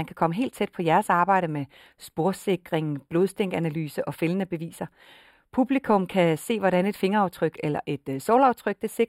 kan komme helt tæt på jeres arbejde med sporsikring, blodstinkanalyse og fældende beviser. Publikum kan se, hvordan et fingeraftryk eller et øh, solaftryk det